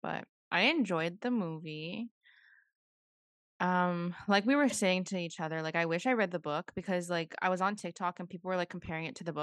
But I enjoyed the movie. Um, like we were saying to each other, like I wish I read the book because like I was on TikTok and people were like comparing it to the book